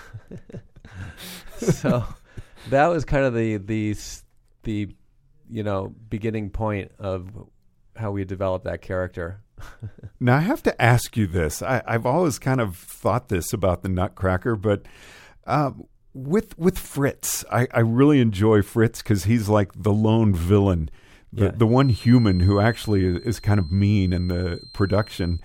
so that was kind of the the the you know beginning point of how we developed that character. now I have to ask you this. I, have always kind of thought this about the Nutcracker, but uh, with with Fritz, I, I really enjoy Fritz because he's like the lone villain, the yeah. the one human who actually is kind of mean in the production.